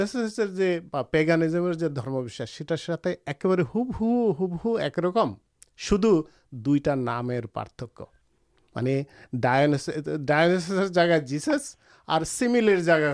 seater سات ایک ہُ ہو ہو ایک رکم شو دو نام پارتک مانے ڈائنس ڈائنس جگہ جیسس اور سیملر جگہ